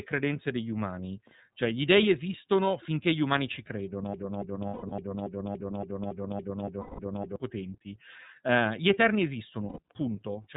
credenze degli umani. Cioè, gli dei esistono finché gli umani ci credono potenti. Uh, gli Eterni esistono, punto. Cioè,